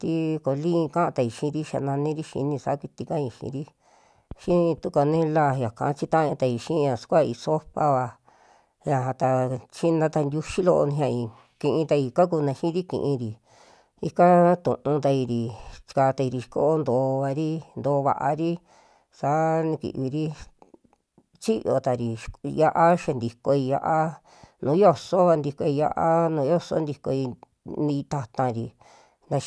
ti koliin kaa tai xiiri, xiaa naniri xini saa kuiti ka'ai xiiri, xii tu kanela yaka chita'a tai xiaa sukuai sopava ñajata, xinata tiuyi loo nixiai kiitai kakuna xi'iri kiiri, ika tu'utairi chika tairi xiko'o ntovari, ntoo va'ari saa nikiviri chiyotari xik yia'a xaa ntikoi yia'a nuu yosova tikoi yia'a, nu yoso tikoi mi ta'tari ta